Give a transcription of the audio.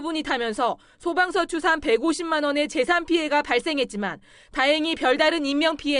타면서 소방서 추산 150만 원의 재산 피해가 발생했지만 다행히 별다른 인명 피해는